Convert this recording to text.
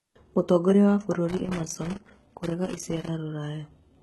Mũtongoria wa bũrũri Emerson kũrega icera Rũraya